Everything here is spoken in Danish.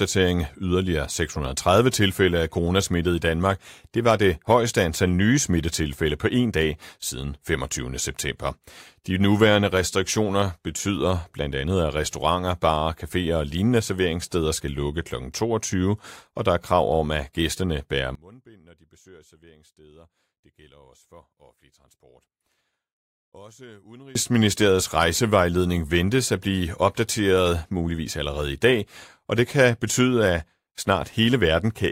opdatering yderligere 630 tilfælde af coronasmittet i Danmark. Det var det højeste antal nye smittetilfælde på en dag siden 25. september. De nuværende restriktioner betyder blandt andet, at restauranter, barer, caféer og lignende serveringssteder skal lukke kl. 22, og der er krav om, at gæsterne bærer mundbind, når de besøger serveringssteder. Det gælder også for offentlig transport. Også Udenrigsministeriets rejsevejledning ventes at blive opdateret, muligvis allerede i dag, og det kan betyde, at snart hele verden kan